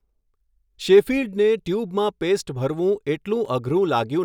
શૅફિલ્ડને ટ્યૂબમાં પેસ્ટ ભરવું એટલું અઘરું લાગ્યું